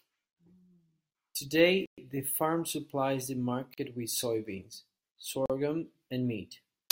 Today the farm supplies the market with soybeans, sorghum and meat.